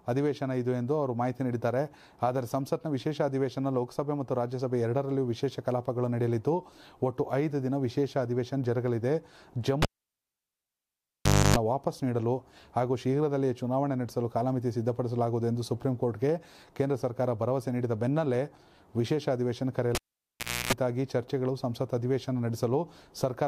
ಅಧಿವೇಶನ ಇದು ಎಂದು ಅವರು ಮಾಹಿತಿ ನೀಡಿದ್ದಾರೆ ಆದರೆ ಸಂಸತ್ನ ವಿಶೇಷ ಅಧಿವೇಶನ ಲೋಕಸಭೆ ಮತ್ತು ರಾಜ್ಯಸಭೆ ಎರಡರಲ್ಲೂ ವಿಶೇಷ ಕಲಾಪಗಳು ನಡೆಯಲಿದ್ದು ಒಟ್ಟು ಐದು ದಿನ ವಿಶೇಷ ಅಧಿವೇಶನ ಜರುಗಲಿದೆ ಜಮ್ಮು ವಾಪಸ್ ನೀಡಲು ಹಾಗೂ ಶೀಘ್ರದಲ್ಲಿಯೇ ಚುನಾವಣೆ ನಡೆಸಲು ಕಾಲಮಿತಿ ಸಿದ್ಧಪಡಿಸಲಾಗುವುದು ಎಂದು ಸುಪ್ರೀಂ ಕೋರ್ಟ್ಗೆ ಕೇಂದ್ರ ಸರ್ಕಾರ ಭರವಸೆ ನೀಡಿದ ಬೆನ್ನಲ್ಲೇ ವಿಶೇಷ ಅಧಿವೇಶನ ಕರೆಯಲಾಗಿದೆ ಕುರಿತಾಗಿ ಚರ್ಚೆಗಳು ಸಂಸತ್ ಅಧಿವೇಶನ ನಡೆಸಲು ಸರ್ಕಾರ